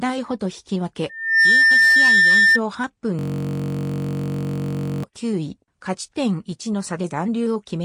大穂と引き分け、18試合4勝8分の9位、勝ち点1の差で残留を決め